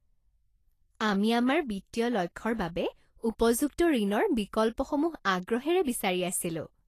আমি আমাৰ বিত্তীয় লক্ষ্যৰ বাবে উপযুক্ত ঋণৰ বিকল্পসমূহ আগ্ৰহেৰে বিচাৰি আছিলোঁ।